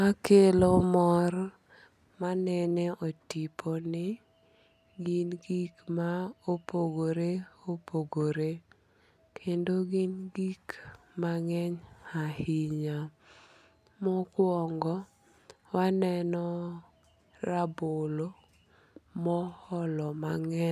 makelo mor manene e tipo ni gin gik ma opogore opogore. Kendo gin gik mang'eny ahinya. Mokuongo waneno rabolo moholo mang'eny